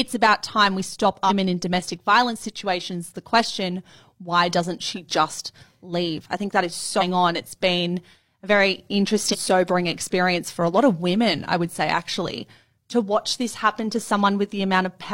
it's about time we stop women in domestic violence situations the question, why doesn't she just leave? I think that is so bang on. It's been a very interesting sobering experience for a lot of women, I would say, actually, to watch this happen to someone with the amount of